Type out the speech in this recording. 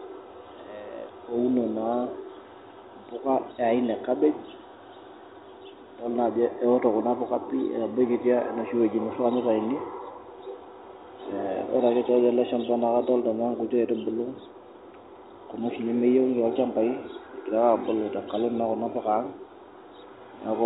ee ouni naa enkai aina e cabbage idol naa ajo eoto kuna puka pii etabaikitia enoshi wueji naifaa pee itayuni ee ore ake pee euo enchan naa kadolta nanu nkuti aitubulu kuna oshi nemeyieuni tolchambai egira ake aabulu naa tenkalo kuna puka aang' neeku